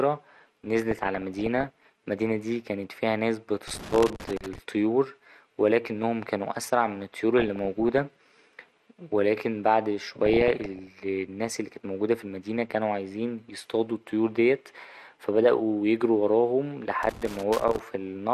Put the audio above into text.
نزلت على مدينة المدينة، المدينة دي كان فيها ناس بتصطاد الطيور ولكنهم كانوا أسرع من الطيور اللي موجودة ولكن بعد شوية الناس اللي كانت في المدينة كانوا عايزين يصطادوا الطيور ديه فا بدأوا يجروا وراهم لحد ما وقعوا في النهر